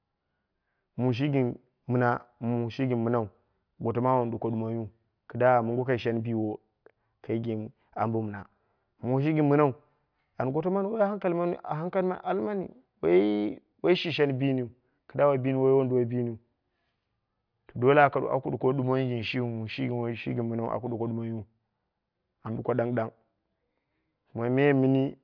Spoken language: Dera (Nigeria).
mu shi gin mina, mu woshi gin minau, goto mawu ana duko ɗumoiwu kida, mongo kai shen biwo kai gin ambo mina. Woshi gin minau, and goto mani, woi hankali mani woi shi shen biniu, kida bini, woi wondu wai biniu. Dole aku ɗumon gin shiu mumi shi gin nima aku duko ɗumoi. Aku duko ɗangɗang. moi me nimi